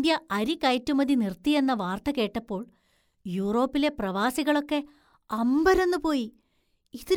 അരി കയറ്റുമതി നിർത്തിയെന്ന വാർത്ത കേട്ടപ്പോൾ യൂറോപ്പിലെ പ്രവാസികളൊക്കെ അമ്പരന്നുപോയി. ഇതിനു